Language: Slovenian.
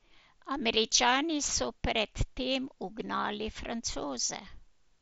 Američani so pred tem ugnali Francoze.